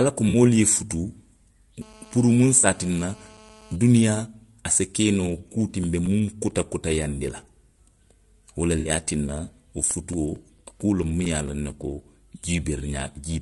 ala ko moolu ye futuu puru muŋ se a tinna, duniyaa, a se ke noo kuu ti nbe miŋ kuta kutayaandi la. Wo le ye a tinna, wo futuo, kuu loŋ muŋ ye a loŋ jiibeeri ňaa,